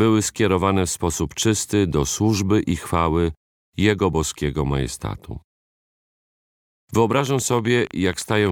były skierowane w sposób czysty do służby i chwały Jego boskiego majestatu. Wyobrażam sobie, jak staję